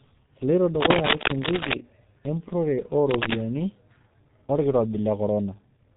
Eloito dukuya uchunguzi empurore oo ropiyiani olkirobi le Korona.